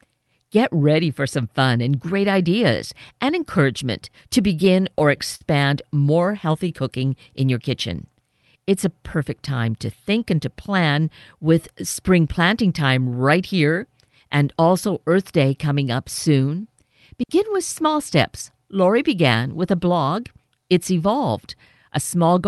Get ready for some fun and great ideas and encouragement to begin or expand more healthy cooking in your kitchen. It's a perfect time to think and to plan with spring planting time right here and also Earth Day coming up soon. Begin with small steps. Laurie began with a blog. It's evolved. A small